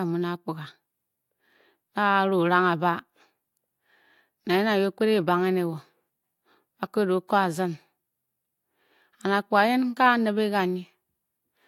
a-muu ne akpuga a-ara o-rang a-ba, nang ye nang ye o-kped e-banghe ne wo, ba kped o xo azin and akpuga ayen ke a-mbe kanyi,